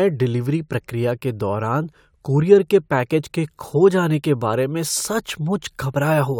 delivery प्रक्रिया के दौरान कूरियर के पैकेज के खो जाने के बारे में सचमुच घबराया हुआ